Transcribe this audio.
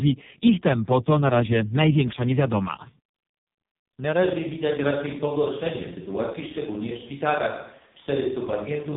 Ich tempo to na razie największa niewiadoma. Na razie widać raczej pogorszenie sytuacji, szczególnie w szpitalach. 400 pacjentów,